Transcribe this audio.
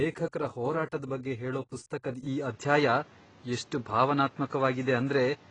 ಲೇಖಕ್ರ ಹೋರಾಟದ್ ಬಗ್ಗೆ ಹೇಳೋ ಪುಸ್ತಕದ್ ಈ ಅಧ್ಯಾಯ ಎಷ್ಟ್ ಭಾವನಾತ್ಮಕ್ವಾಗಿದೆ ಅಂದ್ರೆ